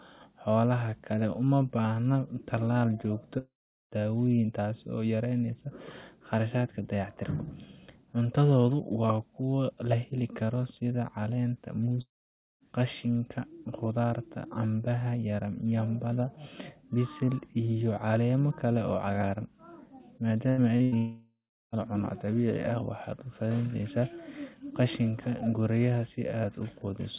xolaha kale uma bahna talalka oo dabad ah tas oo yareynesa dayac tirka qarashaadka cuntadhodu waa kuwa leh sitha calenta qoska qashinka xoladka bisil iyo calen kale madama ee yihin dabici ah waxee u faidheynesa qashinka goreyasha